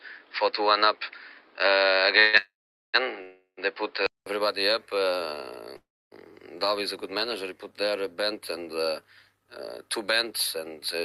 for 2 1 up uh, again, they put uh, everybody up. Uh, is a good manager. He put there uh, Bent and uh, two Bents and